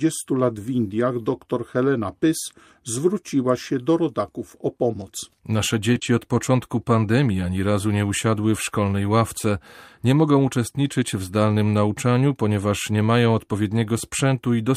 30 lat w Indiach dr Helena Pys zwróciła się do rodaków o pomoc. Nasze dzieci od początku pandemii ani razu nie usiadły w szkolnej ławce, nie mogą uczestniczyć w zdalnym nauczaniu, ponieważ nie mają odpowiedniego sprzętu i